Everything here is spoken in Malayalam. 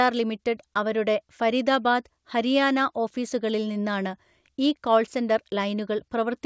ലിമിറ്റഡ് അവരുടെ ഫരിദബാദ്, ഹരിയാന ഓഫീസുകളിൽ നിന്നാണ് ഈ കോള്‍ സെന്റര്‍ ലൈനുകള്‍